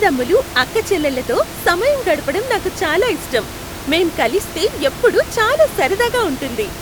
అన్నదమ్ములు, అక్కచెల్లెళ్ళతో సమయం గడపడం నాకు చాలా ఇష్టం. మేం కలిస్తే ఎప్పుడూ చాలా సరదాగా ఉంటుంది.